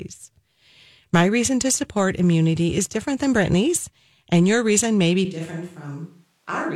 My reason to support immunity is different than Brittany's, and your reason may be different from our